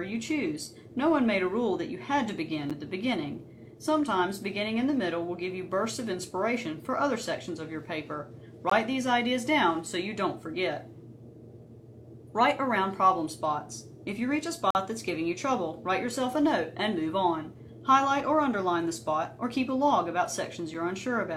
you choose. No one made a rule that you had to begin at the beginning. Sometimes beginning in the middle will give you bursts of inspiration for other sections of your paper. Write these ideas down so you don't forget. Write around problem spots. If you reach a spot that's giving you trouble, write yourself a note and move on. Highlight or underline the spot, or keep a log about sections you're unsure